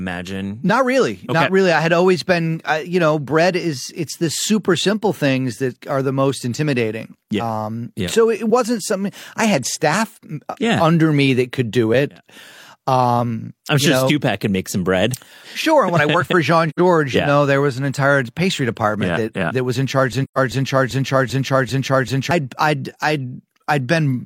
imagine. Not really, okay. not really. I had always been, uh, you know, bread is it's the super simple things that are the most intimidating. Yeah. Um, yeah. So it wasn't something I had staff yeah. under me that could do it. Yeah um, I'm sure know, Stupak could make some bread. Sure. And when I worked for Jean-Georges, yeah. you know, there was an entire pastry department yeah, that, yeah. that was in charge I'd, I'd, I'd, I'd been,